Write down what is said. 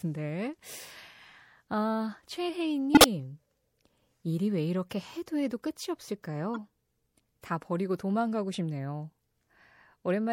같은데. 아, 최혜인님, 일이 왜 이렇게 해도 해도 끝이 없을까요? 다 버리고 도망가고 싶네요. 오랜만에